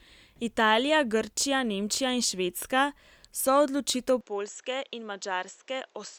Italija, Grčija, Nemčija in Švedska so odločitev Poljske in Madžarske